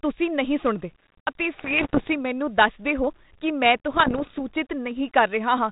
ਤੁਸੀਂ ਨਹੀਂ ਸੁਣਦੇ ਅਤੇ ਫਿਰ ਤੁਸੀਂ ਮੈਨੂੰ ਦੱਸਦੇ ਹੋ ਕੀ ਮੈਂ ਤੁਹਾਨੂੰ ਸੂਚਿਤ ਨਹੀਂ ਕਰ ਰਿਹਾ ਹਾਂ